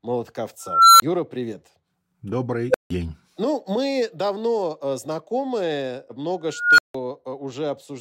Молотковца. Юра, привет. Добрый день. Ну, мы давно э, знакомы, много что э, уже обсуждали